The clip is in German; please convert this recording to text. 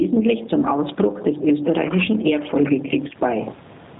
wesentlich zum Ausbruch des Österreichischen Erbfolgekrieges bei.